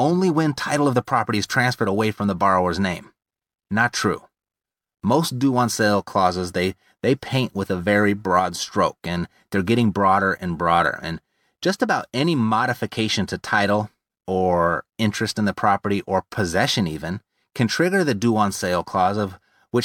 only when title of the property is transferred away from the borrower's name. Not true. Most due on sale clauses they they paint with a very broad stroke and they're getting broader and broader and just about any modification to title or interest in the property or possession even can trigger the due on sale clause of which